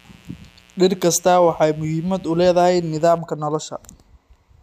Dhir kastaa waxa ay muhiimad u leedahay nidaamka nolosha.